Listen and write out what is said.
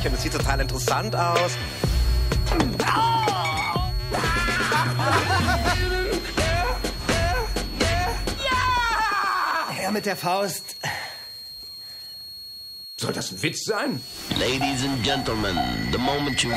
Okay, das sieht total interessant aus. Her mit der Faust. Soll das ein Witz sein? Ladies and Gentlemen, the moment you've